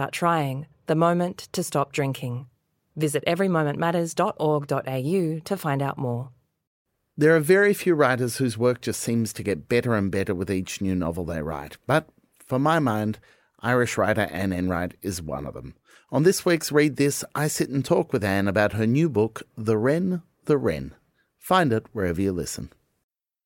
trying the moment to stop drinking. Visit everymomentmatters.org.au to find out more. There are very few writers whose work just seems to get better and better with each new novel they write, but for my mind, Irish writer Anne Enright is one of them. On this week's Read This, I sit and talk with Anne about her new book, The Wren, The Wren. Find it wherever you listen.